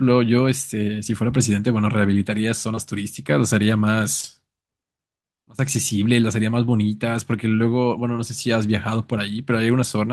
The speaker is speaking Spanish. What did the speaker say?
yo este, si fuera presidente, bueno, rehabilitaría zonas turísticas, las haría más, más accesibles, las haría más bonitas, porque luego, bueno, no sé si has viajado por ahí, pero hay unas zonas